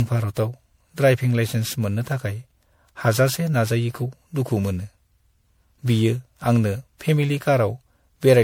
भारताव driving licence मोन्नो थाखाय हाजासे नाजायैखौ दुखु मोनो। बियो आंनो फेमिलि कारआव बेरायनो